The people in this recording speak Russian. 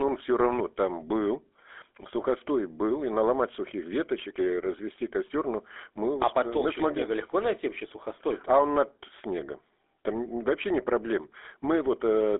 но он все равно там был, сухостой был, и наломать сухих веточек, и развести костер, ну, мы... А под толщей мы смогли... снега легко найти вообще сухостой? -то? А он над снегом. Там вообще не проблем. Мы вот э,